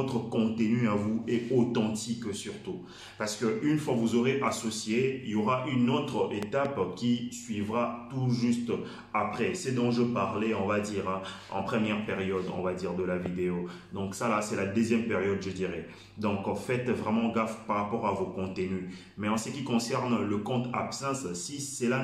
contenu à vous est authentique surtout. Parce que une fois vous aurez associé, il y aura une autre étape qui suivra tout juste après. C'est dont je parlais, on va dire, hein, en première période, on va dire, de la vidéo. Donc ça là, c'est la deuxième période, je dirais. Donc faites vraiment gaffe par rapport à vos contenus. Mais en ce qui concerne le compte absence, si cela